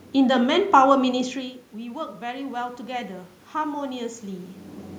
in the Manpower Ministry we work very well together harmoniously